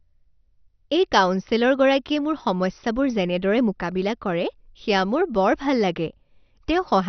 এই কাউন্সেলৰগৰাকীয়ে মোৰ সমস্যাবোৰ যেনেদৰে মোকাবিলা কৰে সেয়া মোৰ বৰ ভাল লাগে। তেওঁ